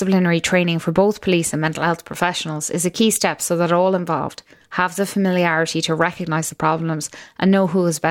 training for both police and mental health professionals is a key step so that all involved have the familiarity to recognise the problems and know who is best